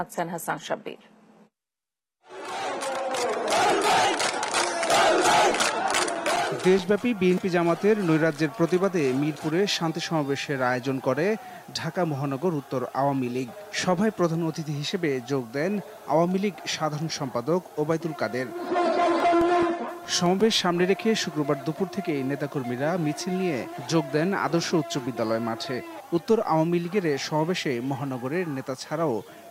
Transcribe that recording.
জানাচ্ছেন হাসান সাব্বির দেশব্যাপী বিএনপি জামাতের নৈরাজ্যের প্রতিবাদে মিরপুরে শান্তি সমাবেশের আয়োজন করে ঢাকা মহানগর উত্তর আওয়ামী লীগ সভায় প্রধান অতিথি হিসেবে যোগ দেন আওয়ামী লীগ সাধারণ সম্পাদক ওবায়দুল কাদের সমাবেশ সামনে রেখে শুক্রবার দুপুর থেকে নেতাকর্মীরা মিছিল নিয়ে যোগ দেন আদর্শ উচ্চ বিদ্যালয় মাঠে উত্তর আওয়ামী লীগের সমাবেশে মহানগরের নেতা ছাড়াও